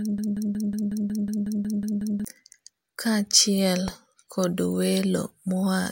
kachiel kod welo mo a